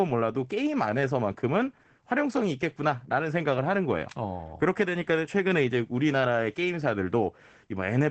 건 몰라도 게임 안에서만큼은 활용성이 있겠구나라는 생각을 하는 거예요. 어. 그렇게 되니까는 최근에 이제 우리나라의 게임사들도 이뭐